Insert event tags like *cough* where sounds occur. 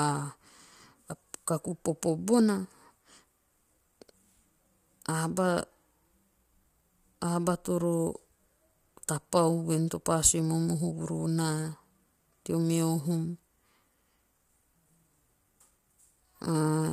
*hesitation* kaku popo bona. a aba toro tapau voen to pa si=ue momohu vuru naa teo meho hum. Ah